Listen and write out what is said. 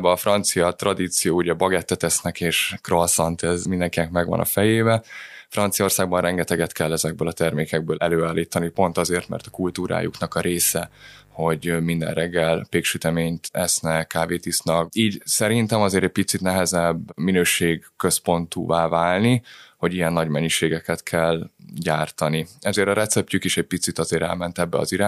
a francia tradíció, ugye bagettet esznek és croissant, ez mindenkinek megvan a fejébe, Franciaországban rengeteget kell ezekből a termékekből előállítani, pont azért, mert a kultúrájuknak a része, hogy minden reggel péksüteményt esznek, kávét isznak. Így szerintem azért egy picit nehezebb minőség központúvá válni, hogy ilyen nagy mennyiségeket kell gyártani. Ezért a receptjük is egy picit azért elment ebbe az